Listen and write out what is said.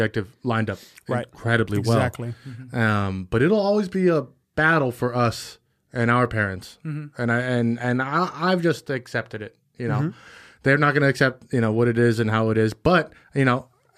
objective lined up right. incredibly exactly. well. Exactly. Mm-hmm. Um, but it'll always be a battle for us and our parents, mm-hmm. and I and and I, have just accepted it. You know, mm-hmm. they're not going to accept you know what it is and how it is. But you know,